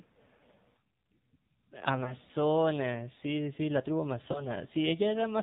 Amazonas, sí, sí, la tribu Amazona. Sí, ella era más